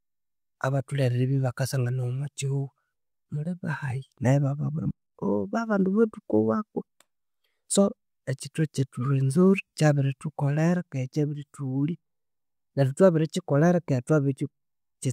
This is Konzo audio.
abatholere eribya yibakasanganawa omokyihugho mulhi bahayi neryo yibababwira ambu babandu abathukowako so ekyithwa kyethu rwenzori kyabiri thukolhera, kyabirithuwulya nethu kyabirithukolyera neryo thwebirikyi